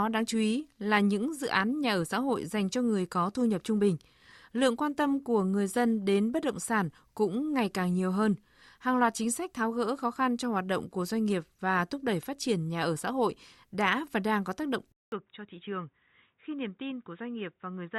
đáng chú ý là những dự án nhà ở xã hội dành cho người có thu nhập trung bình. Lượng quan tâm của người dân đến bất động sản cũng ngày càng nhiều hơn. Hàng loạt chính sách tháo gỡ khó khăn cho hoạt động của doanh nghiệp và thúc đẩy phát triển nhà ở xã hội đã và đang có tác động tích cực cho thị trường. Khi niềm tin của doanh nghiệp và người